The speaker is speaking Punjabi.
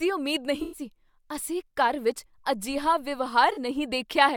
ਦੀ ਉਮੀਦ ਨਹੀਂ ਸੀ। ਅਸੀਂ ਘਰ ਵਿੱਚ ਅਜਿਹਾ ਵਿਵਹਾਰ ਨਹੀਂ ਦੇਖਿਆ ਹੈ।